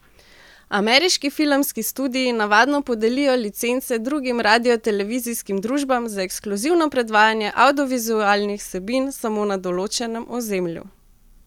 Ameriški filmski studii navadno podelijo licence drugim radiotelevizijskim družbam za ekskluzivno predvajanje avdiovizualnih vsebin samo na določenem ozemlju.